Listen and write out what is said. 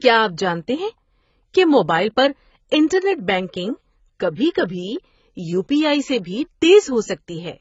کیا آپ جانتے ہیں کہ موبائل پر انٹرنیٹ بینکنگ کبھی کبھی یو پی آئی سے بھی تیز ہو سکتی ہے؟